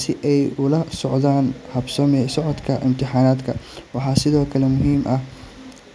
si ay ula socdaan habsami u socodka imtixaanka. Waxaa sidoo kale muhiim ah